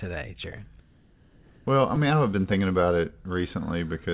today, Jared? Well, I mean, I've been thinking about it recently because